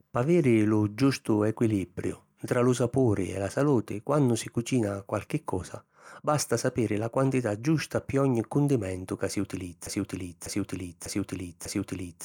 P'aviri lu giustu equilibriu ntra lu sapuri e la saluti, quannu si cucina qualchi cosa, basta sapiri la quantità giusta pi ogni cundimentu ca si utilizza, cosi